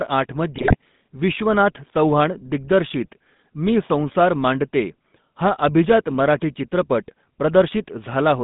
आठ मध्ये विश्वनाथ चव्हाण दिग्दर्शित मी संसार मांडते हा अभिजात मराठी चित्रपट प्रदर्शित झाला